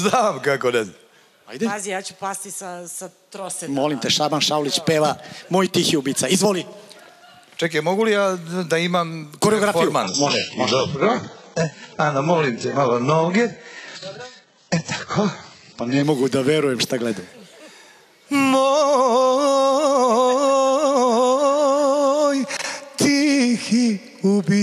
znam kako ne znam. Pazi, ja ću pasti sa, sa Molim te, Šaban šaulić peva Moj tihi ubica. Izvoli. Čekaj, mogu li ja da imam koreografiju? Performans može. Dobro. E, Ana, molim te, malo noge. Dobro. E, tako. Pa ne mogu da verujem šta gledam. Moj tihi